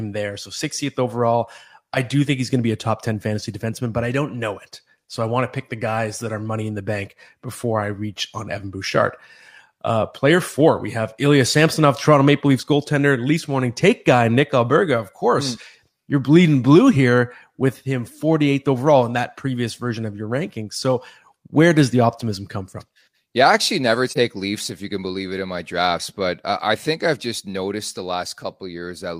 him there. So 60th overall. I do think he's going to be a top 10 fantasy defenseman, but I don't know it. So I want to pick the guys that are money in the bank before I reach on Evan Bouchard. Uh, player four, we have Ilya Samsonov, Toronto Maple Leafs goaltender, Leafs Morning Take guy, Nick Alberga. Of course, mm. you're bleeding blue here with him 48th overall in that previous version of your ranking. So, where does the optimism come from? Yeah, I actually never take Leafs if you can believe it in my drafts, but uh, I think I've just noticed the last couple years that